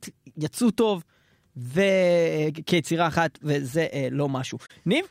יצאו טוב, וכיצירה אחת, וזה אה, לא משהו. ניב?